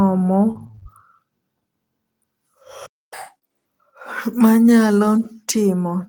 manyalo timo